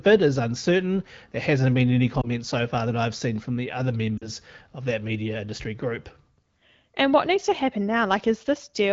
bid is uncertain. There hasn't been any comment so far that I've seen from the other members of that media industry group. And what needs to happen now? Like, is this deal